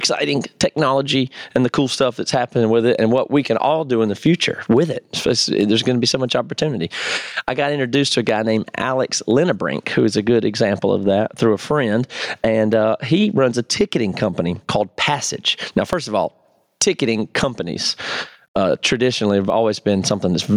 exciting technology and the cool stuff that's happening with it and what we can all do in the future with it? It's, there's going to be so much opportunity. I got introduced to a guy named Alex Lennebrink, who is a good example of that through a friend. And uh, he runs a ticketing company called Passage. Now, first of all, ticketing companies uh, traditionally have always been something that's